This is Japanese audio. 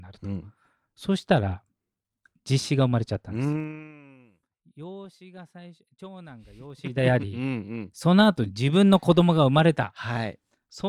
なると、うん、そしたら実子が生まれちゃったんです養子が最初長男が養子であり うん、その後自分の子供が生まれた、はい、そ